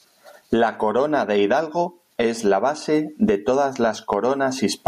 La corona de hidalgo es la base de todas las coronas